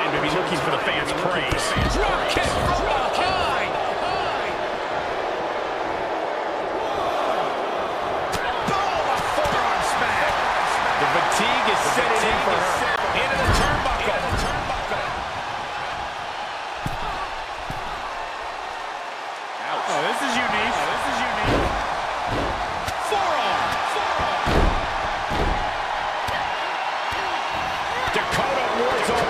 opportune time to be looking for the fans' praise. Drop kick from behind. Boom, a forearm smack. The fatigue is setting in for her. Into the turnbuckle. Ouch. Oh, this is unique.